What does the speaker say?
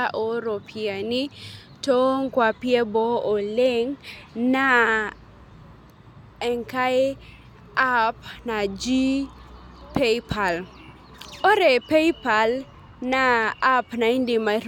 oropiyaini tonkupi eboo oleng naa enkae app naji paypal ore paypal naa app naindim